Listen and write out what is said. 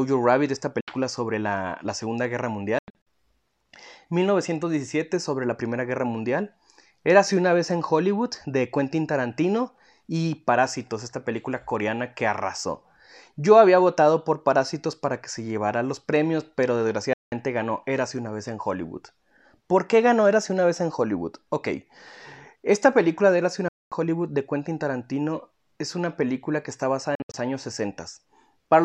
Jojo Rabbit, esta película sobre la, la Segunda Guerra Mundial. 1917 sobre la Primera Guerra Mundial, Érase una vez en Hollywood de Quentin Tarantino y Parásitos, esta película coreana que arrasó. Yo había votado por Parásitos para que se llevara los premios, pero desgraciadamente ganó Érase una vez en Hollywood. ¿Por qué ganó Érase una vez en Hollywood? Ok. Esta película de Érase una Hollywood de Quentin Tarantino es una película que está basada en los años 60. Para